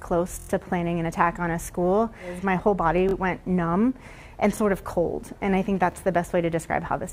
close to planning an attack on a school. My whole body went numb and sort of cold. And I think that's the best way to describe how this